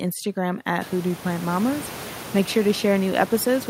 Instagram at Hoodoo Plant Mamas. Make sure to share new episodes